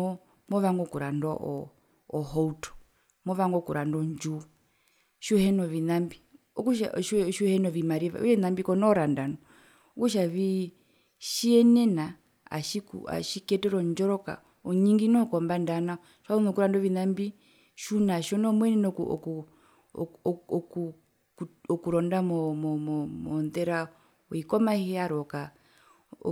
movanga okuranda oo o ohauto movanga okuranda ondjiwo tjiuhena ovinambi okutja tjiuhena ovimariva okutja ovina mbi komooranda nu okutjavii tjiyenena atjiku atjikuyetere ondjoroka onyingi noho kombanda yanao tjiwazu nokuranda ovina mbi tjiunatjo noho moenene oku oku oku okuronda mo mo mondera oi komahi yarwe okaa